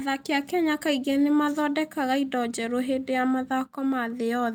Athaki a Kenya kaingĩ nĩ mathondekaga indo njerũ hĩndĩ ya mathako ma thĩ yothe.